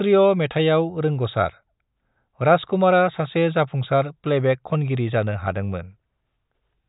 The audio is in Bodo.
मेथायाव रोंगसार, राजकुमारा सासे जाफुंसार प्लेबेक खनगिरि जानो हादोंमोन।